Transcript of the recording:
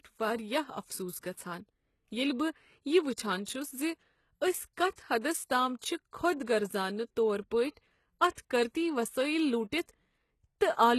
واریاہ افسوس گژھان ییٚلہ بہٕ یہ وٕچھان چھس ز أسۍ کتھ حدس تام چھ خود غرضانہٕ طور پٲٹھۍ اتھ قرتی وسٲیل لوٹتھ تہٕ